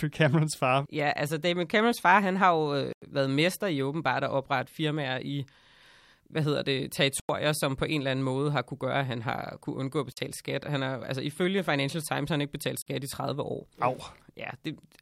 Camerons far? Ja, altså David Camerons far, han har jo øh, været mester i åbenbart at oprette firmaer i hvad hedder det, territorier, som på en eller anden måde har kunne gøre, at han har kunne undgå at betale skat. Han har, altså ifølge Financial Times har han ikke betalt skat i 30 år. Au. Ja, det,